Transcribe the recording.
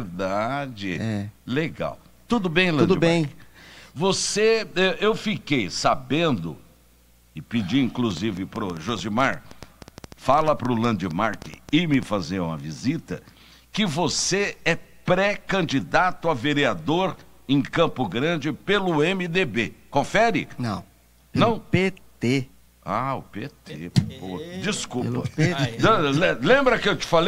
verdade. É. Legal. Tudo bem, Landmark? Tudo bem. Você, eh, eu fiquei sabendo, e pedi inclusive para o Josimar, fala para o Landmark e me fazer uma visita, que você é pré-candidato a vereador em Campo Grande pelo MDB. Confere? Não. Não? PT. Ah, o PT. Pô, desculpa. PT. Lembra que eu te falei